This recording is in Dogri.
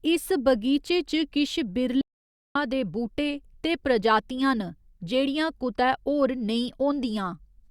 इस बगीचे च किश बिरले दे बूह्‌‌टे ते प्रजातियां न जेह्‌‌ड़ियां कुतै होर नेईं होंदियां।